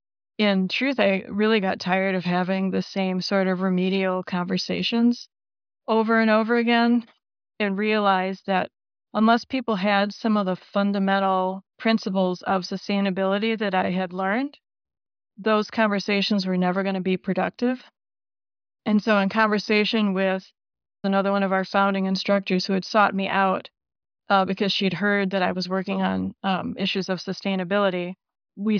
in truth, I really got tired of having the same sort of remedial conversations over and over again and realized that unless people had some of the fundamental principles of sustainability that I had learned, those conversations were never going to be productive. And so, in conversation with another one of our founding instructors who had sought me out uh, because she'd heard that I was working on um, issues of sustainability, we